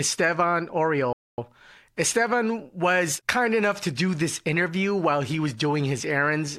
Estevan Oriol. Estevan was kind enough to do this interview while he was doing his errands